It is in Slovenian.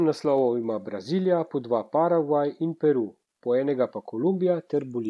naslovov ima Brazilija, po dva Paragvaj in Peru, po enega pa Kolumbija ter